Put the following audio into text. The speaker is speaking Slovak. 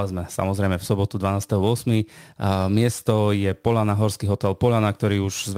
sme samozrejme v sobotu 12.8. Miesto je Polana, Horský hotel Polana, ktorý už z